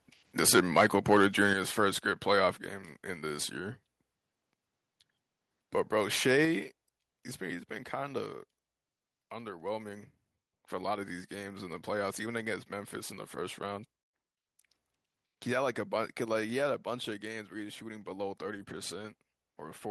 this is Michael Porter Jr.'s first good playoff game in this year. But bro, Shea, he's been he's been kind of underwhelming for a lot of these games in the playoffs, even against Memphis in the first round. He had like a bunch, like he had a bunch of games where he was shooting below 30% or for